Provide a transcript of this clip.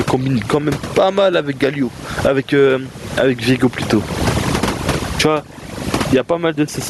combinent quand même pas mal avec Galio. Avec, euh, avec Viego plutôt. Tu vois, il y a pas mal de ceci.